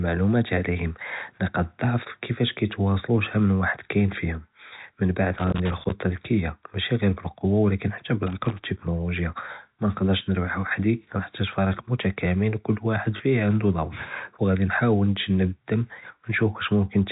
אלמעלומאת עליהם נקט אלדעף כיפאש קיתוואסלו ו שחל מן ואחד קיין פייהם, מןבעיד גאנדיר חכמה מזכיה משי גר בלקווא ולקין חתי בעלקלא ואלטכנולוגיה מןעגדרש נרבח וחדי נחתאג פיריק מתקאמל קול ואחד פייהם ענדו דור ו גאני נהאול נתגנב אלדם ונשוף קש מומכן